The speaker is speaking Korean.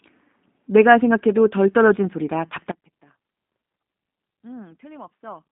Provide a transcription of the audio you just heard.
내가 생각해도 덜 떨어진 소리라 답답했다. 음, 틀림없어.